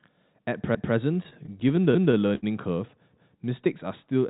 at present given the learning curve mistakes are still